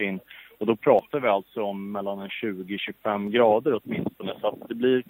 in och då pratar vi alltså om mellan 20-25 grader åtminstone så att det blir